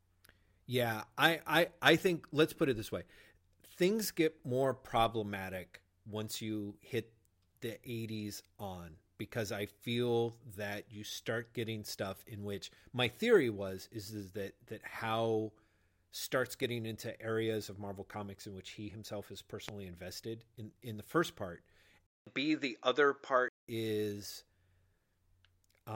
Yeah, I I I think let's put it this way. Things get more problematic once you hit the 80s on because I feel that you start getting stuff in which my theory was is, is that that Howe starts getting into areas of Marvel Comics in which he himself is personally invested in in the first part, and B the other part is,